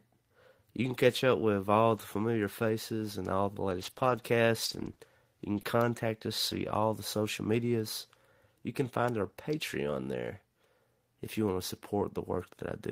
You can catch up with all the familiar faces and all the latest podcasts, and you can contact us, see all the social medias. You can find our Patreon there if you want to support the work that I do.